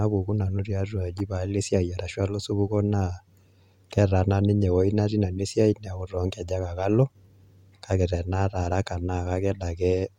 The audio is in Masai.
tenapuku nanu tiatua aji pealo asiai arashu alo osupuko naa ketaana ninye ewuoi natii nanu esiai neaku too nkejek ake alo kake tenaata araka naa kaked ake